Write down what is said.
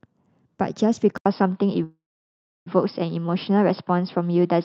but just because something evokes an emotional response from you doesn't mean it is real